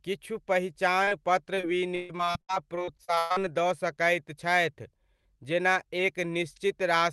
किछु पहिचान पत्र विनिर्माता प्रोत्साहन दऽ सकैत छथि, जेना एक निश्चित